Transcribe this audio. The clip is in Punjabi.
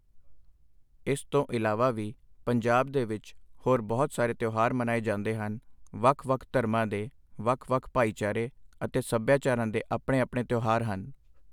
ਇਸ ਤੋਂ ਇਲਾਵਾ ਵੀ ਪੰਜਾਬ ਦੇ ਵਿੱਚ ਹੋਰ ਬਹੁਤ ਸਾਰੇ ਤਿਉਹਾਰ ਮਨਾਏ ਜਾਂਦੇ ਹਨ, ਵੱਖ ਵੱਖ ਧਰਮਾਂ ਦੇ ਵੱਖ ਵੱਖ ਭਾਈਚਾਰੇ ਅਤੇ ਸਭਿਆਚਾਰਾਂ ਦੇ ਆਪਣੇ-ਆਪਣੇ ਤਿਉਹਾਰ ਹਨ।